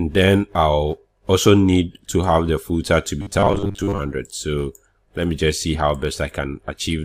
and then I'll also need to have the footer to be 1200 so let me just see how best I can achieve